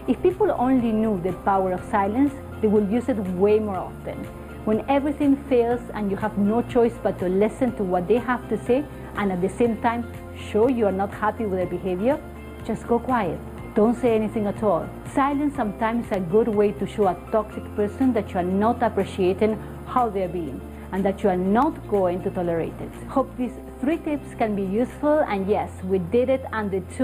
If people only knew the power of silence, they will use it way more often. When everything fails and you have no choice but to listen to what they have to say and at the same time show you are not happy with their behavior, just go quiet. Don't say anything at all. Silence sometimes is a good way to show a toxic person that you are not appreciating how they are being and that you are not going to tolerate it. Hope these three tips can be useful and yes, we did it under two